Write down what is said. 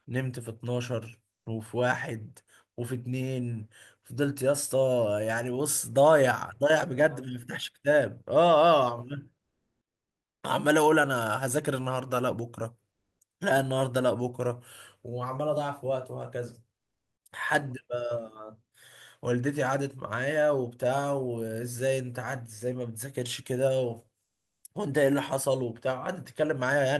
نمت في 12 وفي واحد وفي اتنين فضلت يا اسطى يعني بص ضايع ضايع بجد ما بفتحش كتاب اه اه عمال عمال اقول انا هذاكر النهارده لا بكره لا النهارده لا بكره وعمال اضيع في وقت وهكذا حد ما والدتي قعدت معايا وبتاع وازاي انت قعدت ازاي ما بتذاكرش كده و... وانت ايه اللي حصل وبتاع قعدت تتكلم معايا يعني